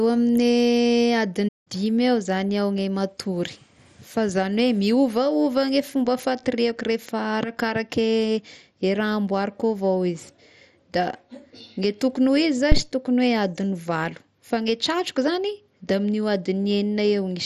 amin'gne adin'ny dimy eo zany iaho ny matory fa zagny hoe miovaova gny fomba fatoriako rehefa arakaraky i raha amboariko avao izy, da ny tokogny ho izy zash tokony hoe adin'ny valo fa gny tratriko zagny da amin'ny adin'ny egnina eo gny